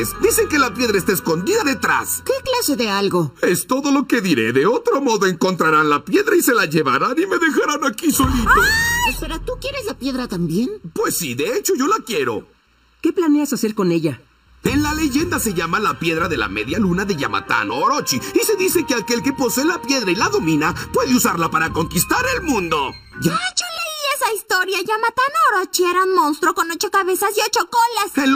Dicen que la piedra está escondida detrás. ¿Qué clase de algo? Es todo lo que diré. De otro modo encontrarán la piedra y se la llevarán y me dejarán aquí solito. ¿Pero Espera, ¿tú quieres la piedra también? Pues sí, de hecho yo la quiero. ¿Qué planeas hacer con ella? En la leyenda se llama la piedra de la media luna de Yamatano Orochi y se dice que aquel que posee la piedra y la domina puede usarla para conquistar el mundo. Ya, ¡Ah, yo leí la historia, Yamatán Orochi era un monstruo con ocho cabezas y ocho colas. En